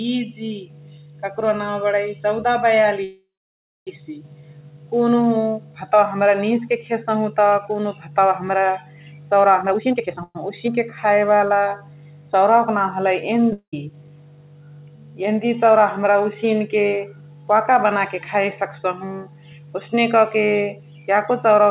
बिजी ककरो नाउ बणै चौद बयलिसी कुनुहु भातवा हमरा निझ्के खेसहु त्व कुनुहु भातवा हमरा चौरावा हमरा उसिन्के खेसहु । उसिन्के खायवाला चौरावा क नाउ हलइ एन्दी । एन्दी चौरावा हमरा उसिन्के पोवाका बनाके खाय सक्सहु । ओसने क के याको चौरावा